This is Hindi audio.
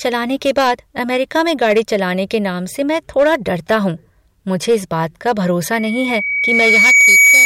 चलाने के बाद अमेरिका में गाड़ी चलाने के नाम से मैं थोड़ा डरता हूँ । मुझे इस बात का भरोसा नहीं है कि मैं यहाँ ठीक से